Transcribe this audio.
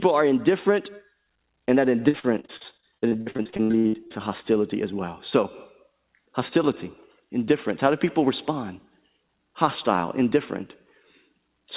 people are indifferent and that indifference, that indifference can lead to hostility as well. So, hostility, indifference. How do people respond? Hostile, indifferent. Some